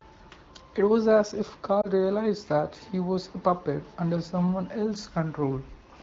It was as if Carl realised that he was a puppet under someone else's control.